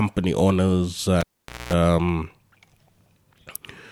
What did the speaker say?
company owners Um,